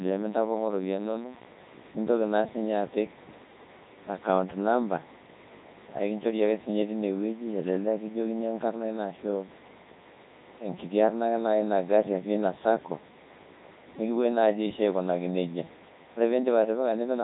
pemintapong'oo iropiyiani inono nintoki naa sii ninye apik account number ekinchori si ake ninye teineweji elelek nikijokini enkarna enaasho enkiti arna ake eina garri eina sacco nikipikani naaji oshi aikunaki neja, ore piindip atipika nikipik